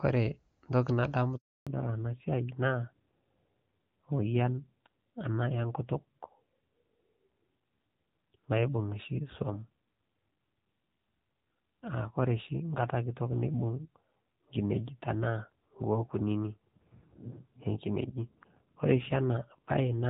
kore ntoki nadamu tanadol ana siai naa moyan anaa enkutuk naibung shi suom aa kore shi nkataa kitok neibung nkineji tanaa nkuo kunini ekineji kore shi ana bai